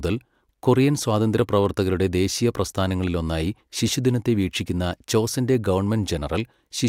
മുതൽ, കൊറിയൻ സ്വാതന്ത്ര്യ പ്രവർത്തകരുടെ ദേശീയപ്രസ്ഥാനങ്ങളിലൊന്നായി ശിശുദിനത്തെ വീക്ഷിക്കുന്ന ചോസെന്റെ ഗവൺമെൻറ് ജനറൽ